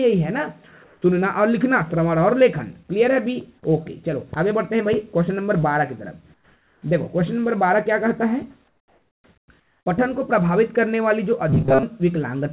यही है ना सुनना और लिखना श्रवण और लेखन क्लियर है बी ओके चलो आगे बढ़ते हैं भाई क्वेश्चन नंबर बारह की तरफ देखो क्वेश्चन नंबर बारह क्या कहता है पठन को प्रभावित करने वाली जो अधिगम विकलांगता